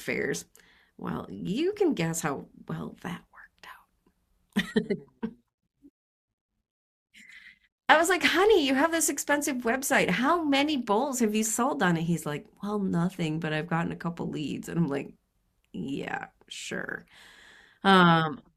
fairs. Well, you can guess how well that worked out. I was like, honey, you have this expensive website. How many bowls have you sold on it? He's like, well, nothing, but I've gotten a couple leads. And I'm like, yeah, sure. Um,